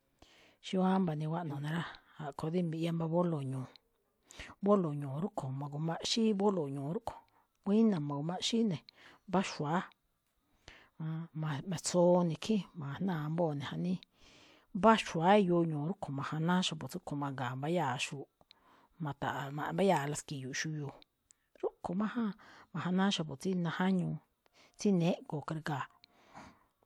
Xí wámba̱ niwaꞌno̱ ne̱ rá, a̱ꞌkho̱ rí mbi̱ꞌyá mbá bólo̱o̱ ñu̱u̱, bólo̱o̱ ñu̱u̱ rúꞌkho̱ ma̱gu̱ma ꞌxí bólo̱o̱ ñu̱u̱ rúꞌkho̱, buína̱ ma̱gu̱ma ꞌxí ne̱, mbá xu̱wa̱á ma̱tsowoo ne̱ khín, ma̱ga̱jnáa ambóo ne̱ janíí. Mbá xu̱wa̱á eyoo ñu̱u̱ rúꞌkho̱ ma̱janáá xa̱bo̱ tsúꞌkho̱ ma̱ga̱a̱n mbayáa xu̱u̱ꞌ, ma̱ta̱ꞌa̱a mbayáa la ski̱yu̱u̱ꞌ xuyuu̱. Rúꞌkho̱ májáan, ma̱janáá xa̱bo̱ tsí najáñuu tsí néꞌngo̱o̱ kri̱ga̱a̱,